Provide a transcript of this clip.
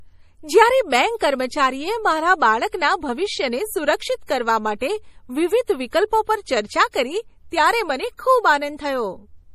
જ્યારે બેંક કર્મચારીએ મારા બાળકના ભવિષ્યને સુરક્ષિત કરવા માટે વિવિધ વિકલ્પો પર ચર્ચા કરી ત્યારે મને ખૂબ આનંદ થયો.